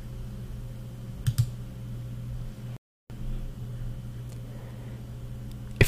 If